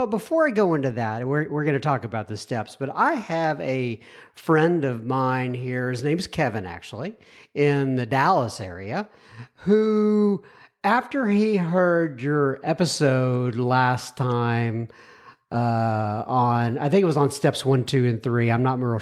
before I go into that, we're, we're going to talk about the steps, but I have a friend of mine here. His name's Kevin, actually, in the Dallas area, who, after he heard your episode last time, uh, on I think it was on steps one, two, and three. I'm not real